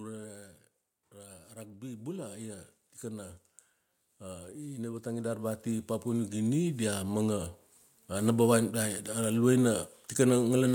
ure ra rugby bula ia tikana, ina vatang ia, dar ba ati Papua New Guinea, dia manga, bea number one, a lauaina, tikana ngalana